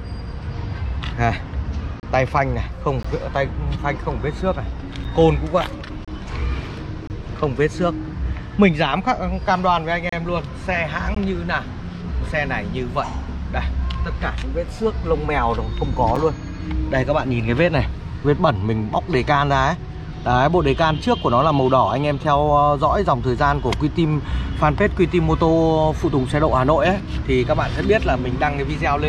à, tay phanh này không tay phanh không vết xước này côn cũng vậy không vết xước mình dám cam đoan với anh em luôn xe hãng như nào xe này như vậy đây tất cả những vết xước lông mèo đâu không có luôn đây các bạn nhìn cái vết này vết bẩn mình bóc đề can ra ấy Đấy, bộ đề can trước của nó là màu đỏ anh em theo ờ, dõi dòng thời gian của Quy Tim fanpage Quy Tim mô tô phụ tùng xe độ Hà Nội ấy thì các bạn sẽ biết là mình đăng cái video lên